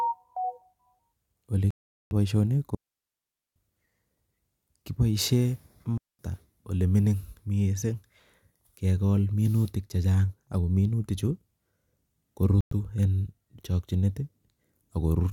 Olee Boisioni ko kii Boise imasta olee mining mising kekol minutik che Chang ako minutik chuu korutu eng chakchinet ak korutu ak korurtos